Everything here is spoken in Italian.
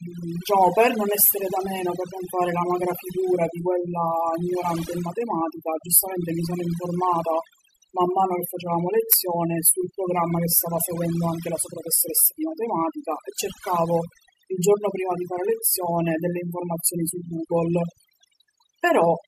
mh, diciamo, per non essere da meno, per non fare la magra figura di quella ignorante in matematica, giustamente mi sono informata man mano che facevamo lezione sul programma che stava seguendo anche la sua professoressa di matematica e cercavo il giorno prima di fare lezione delle informazioni su Google. Però